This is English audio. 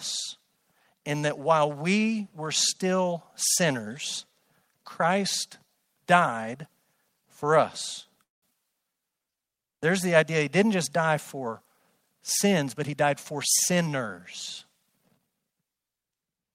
us in that while we were still sinners, Christ died for us. There's the idea he didn't just die for sins, but he died for sinners.